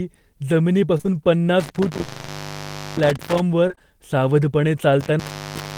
जमिनीपासून पन्नास प्लॅटफॉर्मवर सावधपणे चालताना